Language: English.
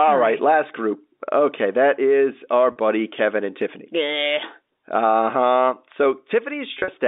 All right. right, last group Okay, that is our buddy Kevin and Tiffany. Yeah. Uh huh. So Tiffany is stressed